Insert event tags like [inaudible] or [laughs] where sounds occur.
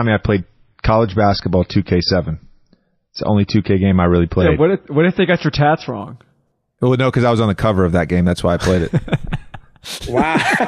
I played college basketball 2K7. It's the only 2K game I really played. Yeah, what if what if they got your tats wrong? Well, no, because I was on the cover of that game. That's why I played it. [laughs]